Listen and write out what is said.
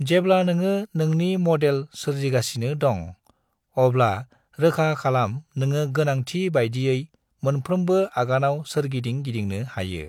जेब्ला नोङो नोंनि मदेल सोरजिगासिनो दं, अब्ला रोखा खालाम नोङो गोनांथि बायदियै मोनफ्रोमबो आगानाव सोरगिदिं गिदिंनो हायो।